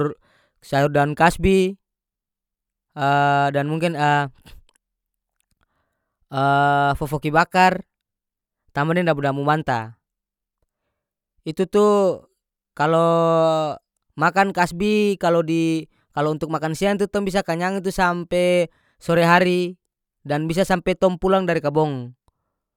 sayur daun kasbi dan mungkin fofoki bakar tamba deng dabu-dabu manta itu tu kalo makan kasbi kalo di kalo untuk makan siang tu tong bisa kanyang itu sampe sore hari dan bisa sampe tong pulang dari kabong.